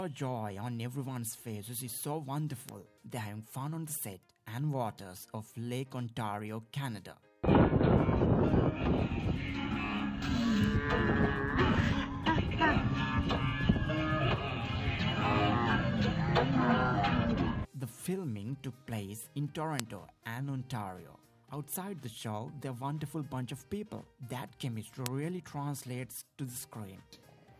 joy on everyone's faces is so wonderful. They having fun on the set and waters of Lake Ontario, Canada. The filming took place in Toronto and Ontario. Outside the show, they're a wonderful bunch of people. That chemistry really translates to the screen.